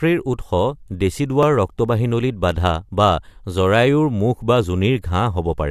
উৎস ডেচিডুয়াৰ ৰক্তবাহী নলীত বাধা বা জৰায়ুৰ মুখ বা যোনিৰ ঘাঁ হ’ব